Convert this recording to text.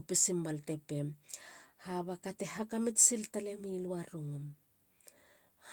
kopisim. balte pem. habaka te hakamits sil talemilua rungum?A